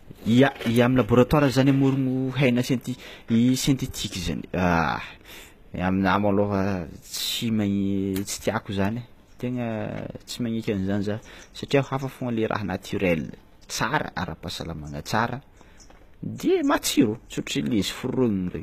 Ya i am'labôratoara zany amôrogno hena senti- i sentetiky zany, ahhh aminahy malôha tsy magni- tsy tiàko zany tegna tsy magnaiky an'zany za satria hafa fao le raha naturel, tsara ara-pasalamagna tsara de matsiro tsy ôhatry le izy foronina regny.